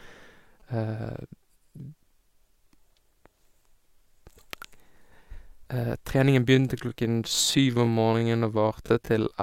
Treningen begynte klokken syv om morgenen og varte til